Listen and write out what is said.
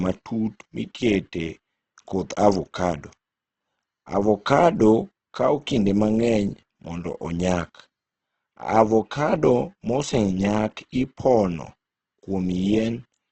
matut mikete koth avokado. Avokado kawo kinde mang'eny mondo onyak. Avokado mosenyak ipono to